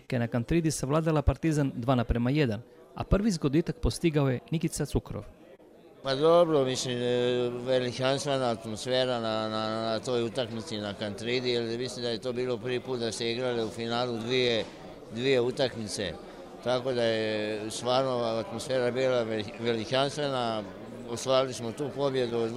je na Kantridi savladala partizan 2 naprema 1, a prvi zgoditak postigao je Nikica Cukrov. Pa dobro, mislim, e, veličanstvena atmosfera na, toj utakmici na Kantridi, jer mislim da je to bilo prvi put da se igrali u finalu dvije, utakmice. Tako da je stvarno atmosfera bila veličanstvena, oslavili smo tu pobjedu